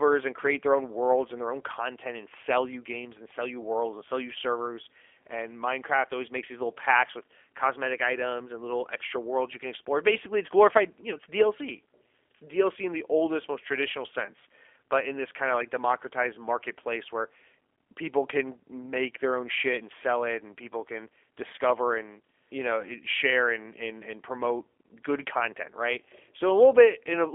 and create their own worlds and their own content and sell you games and sell you worlds and sell you servers. And Minecraft always makes these little packs with cosmetic items and little extra worlds you can explore. Basically, it's glorified, you know, it's DLC. It's DLC in the oldest, most traditional sense, but in this kind of like democratized marketplace where people can make their own shit and sell it and people can discover and, you know, share and, and, and promote good content, right? So a little bit in a